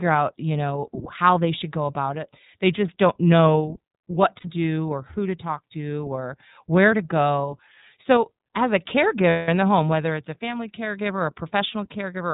out, you know, how they should go about it. They just don't know what do or who to talk to or where to go. So as a caregiver in the home, whether it's a family caregiver, a professional caregiver,